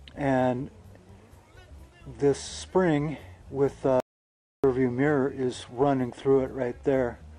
and this spring with uh, rearview mirror is running through it right there.